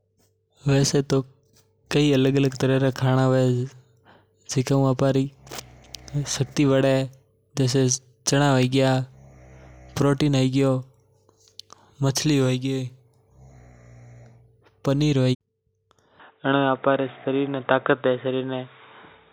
वेसे तो कई अलग-अलग तरह रा खाना हवे जिके हु आपरी शक्ति वड़े। जेसे चणा होई गिया प्रोटीन है गियो फल फ्रूट है गिया माछली है गी पनीर है गियो। अनाने खावा हु आपरे शरीर ने ताकत मले।